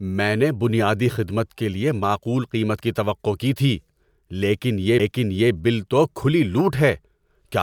میں نے بنیادی خدمت کے لیے معقول قیمت کی توقع کی تھی، لیکن یہ بل تو کھلی لوٹ ہے! کیا